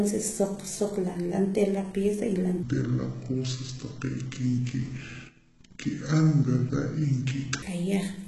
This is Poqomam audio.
etonces suq suq la anteera la pieza y anteeera la cosas ke nki'an verda y y nkik'ayaj